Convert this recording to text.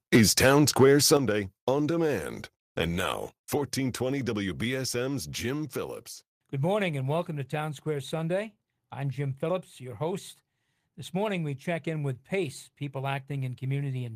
is Town Square Sunday on demand. And now, 1420 WBSM's Jim Phillips. Good morning and welcome to Town Square Sunday. I'm Jim Phillips, your host. This morning we check in with PACE, People Acting in Community